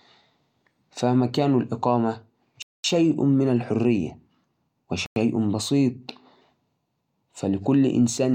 أو حتى نمط الحياة. كمان، إختيار البلد يساعدهم في العيش في بيئة تتناسب مع ثقافتهم وقيمهم. لكن في بعض الأحيان،